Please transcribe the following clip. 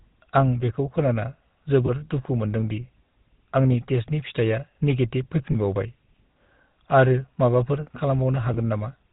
आं बेखौ खोनाना जोबोर दुखु मोनदोंदि आंनि टेस्टनि फिथाइआ निगेटिभ फैफिनबावबाय। आरो माबाफोर खालामबावनो हागोन नामा?